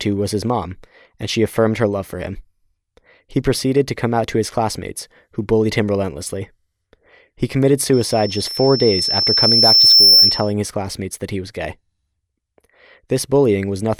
to was his mom, and she affirmed her love for him. He proceeded to come out to his classmates, who bullied him relentlessly. He committed suicide just four days after coming back to school and telling his classmates that he was gay. This bullying was nothing